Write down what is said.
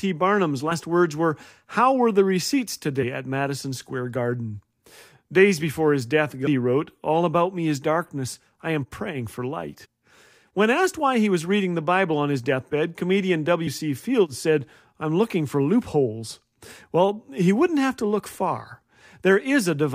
Barnum's last words were, How were the receipts today at Madison Square Garden? Days before his death, Gandhi wrote, All about me is darkness. I am praying for light. When asked why he was reading the Bible on his deathbed, comedian W.C. Fields said, I'm looking for loopholes. Well, he wouldn't have to look far. There is a